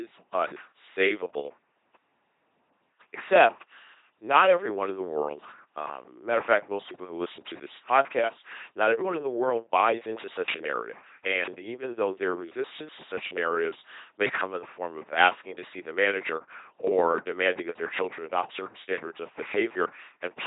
unsavable. Except, not everyone in the world um, matter of fact, most people who listen to this podcast, not everyone in the world buys into such a narrative. And even though their resistance to such narratives may come in the form of asking to see the manager or demanding that their children adopt certain standards of behavior and